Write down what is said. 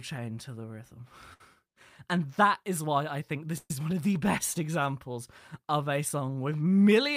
chained to the rhythm. And that is why I think this is one of the best examples of a song with millions